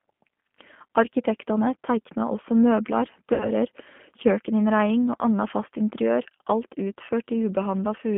Arkitektane teikna også møblar, dører, kjøkeninnreiing og anna fast interiør, alt utført i ubehandla